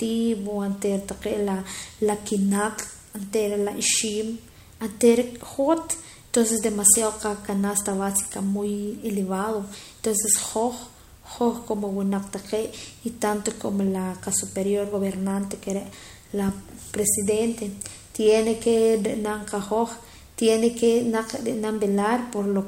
cultivos anteera taqee' la la kinaq' anteera la ixiim anteera joot tonces demasiado qacanasta básica muy elevado tonces hoj hoj como wunaq taqee' y tanto como la superior gobernante ke re' la presidente tiene kee ri'nam qahoj tiene ke naq ri'nam velar por lo